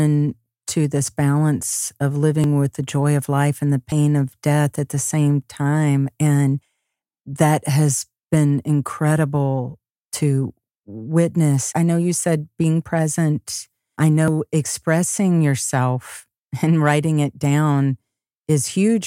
in to this balance of living with the joy of life and the pain of death at the same time. And that has been incredible to witness. I know you said being present. I know expressing yourself and writing it down is huge,